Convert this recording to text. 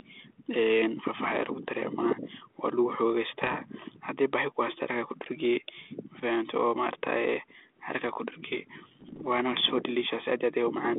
oo lafaha ayaa lagu daraa oo waa lagu xogeysta ,hadey bahii kuheyso adiga kudargi oo mafahante oo haraka aad kudarge waana so delicious aad iyo aad ayey u macan